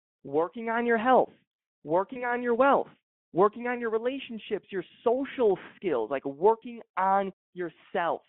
working on your health, working on your wealth, working on your relationships, your social skills, like working on yourself.